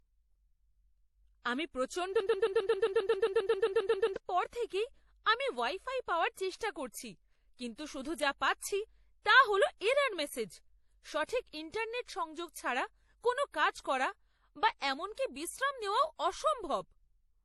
আমি প্রচণ্ড পর থেকেই আমি ওয়াই ফাই পাওয়ার চেষ্টা করছি কিন্তু শুধু যা পাচ্ছি তা হল এরর ম্যাসেজ। সঠিক ইন্টারনেট সংযোগ ছাড়া কোনও কাজ করা বা এমনকি বিশ্রাম নেওয়াও অসম্ভব।